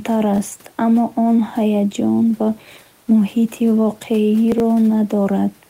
аст, аммо он ҳаяҷон ва муҳити воқеиро надорад.